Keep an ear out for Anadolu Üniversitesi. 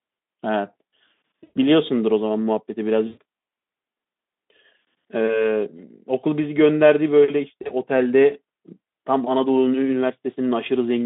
Ha, biliyorsundur o zaman muhabbeti birazcık. Ee, okul bizi gönderdi böyle işte otelde Tam Anadolu Üniversitesi'nin aşırı zengin